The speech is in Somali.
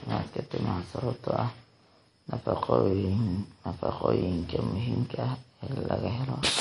caafimaadka timaha sababtoo ah nafaqooyinka muhiimka ah ee laga helo